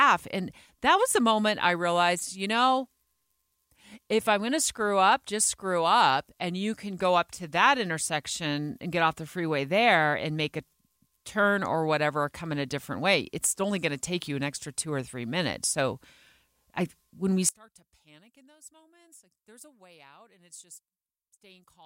half. And that was the moment I realized, you know, if I'm going to screw up, just screw up. And you can go up to that intersection and get off the freeway there and make a turn or whatever, or come in a different way. It's only going to take you an extra two or three minutes. So, I, when we start to panic in those moments, like there's a way out, and it's just staying